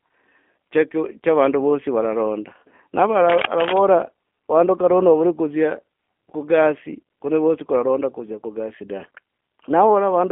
cha vandu vosi vararanda nava aravora vandu kanono vavure kudzia kugasi kunyi vosi kuraranda kudzia kugasi da. Navora vandu